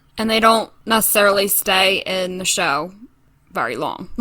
And they don't necessarily stay in the show very long,